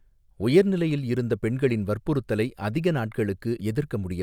உயர்நிலையில் இருந்த பெண்களின் வற்புறுத்தலை அதிக நாட்களுக்கு எதிர்க்க